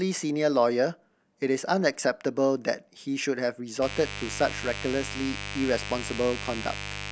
senior lawyer it is unacceptable that he should have resorted to such recklessly irresponsible conduct